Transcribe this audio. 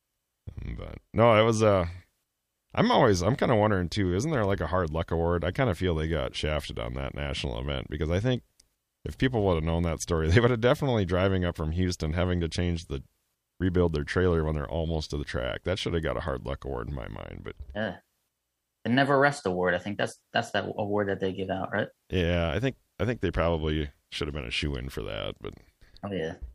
But no, it was uh I'm always I'm kind of wondering too. Isn't there like a hard luck award? I kind of feel they got shafted on that national event because I think if people would have known that story, they would have definitely driving up from Houston, having to change the rebuild their trailer when they're almost to the track. That should have got a hard luck award in my mind, but yeah. the never rest award. I think that's that's that award that they give out, right? Yeah, I think I think they probably should have been a shoe in for that, but oh yeah,